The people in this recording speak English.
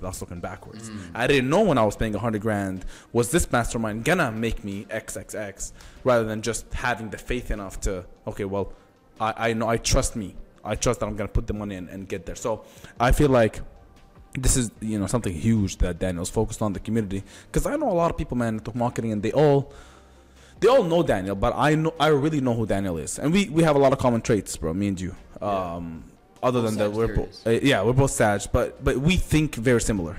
the dots looking backwards. Mm. I didn't know when I was paying 100 grand was this mastermind gonna make me XXX rather than just having the faith enough to okay, well, I, I know I trust me. I trust that I'm gonna put the money in and get there. So I feel like this is you know something huge that Daniel's focused on the community because I know a lot of people, man, took marketing and they all they all know Daniel, but I know I really know who Daniel is, and we we have a lot of common traits, bro. Me and you. Um, Other both than that, we're both uh, yeah, we're both Sag, but but we think very similar.